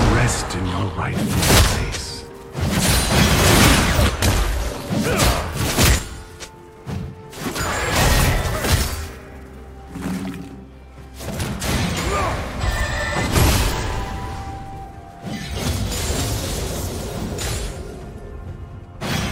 Rest in your right